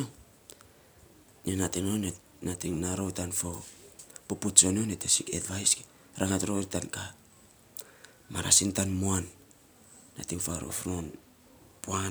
Nyo nating tan fo pupu tsonyo nyo te sik advais rangat rori tan ka marasin tan muan, nating faarof non puan